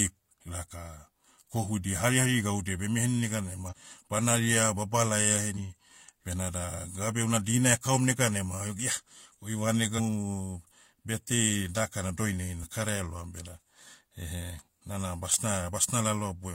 daka, kohudia hariari gaudia beme heni neganai banaria ba balaia heni, benada, dabe una dina ekaum neganai ma oig iah, oi vanega mo, birthday, dakana doini heina nakaraia loam beda, ehe, nana basna- basna laloa boiom,